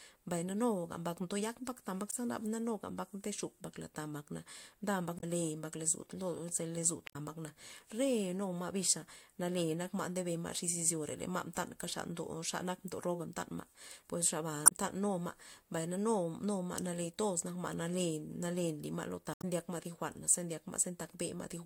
mbay na nu ndoyak mbak ta mbak za naba na nu mbaka de xup lad ta mbakna, nda mbak nale mbak lozo ze lozu mbak na, re nu re ma' bixa nale nak ma' nale ndebe ma' xija xis izyore ma' mtankaxa ndo xa nak mdo roba mtan ma', pues xaba mtan nu ma' mbay na nu- nu ma' nale toz nak ma' nale nale nly ma lo ndyak ma' thu jwa'na ze ndyak ma' ze ntakbe ma' thi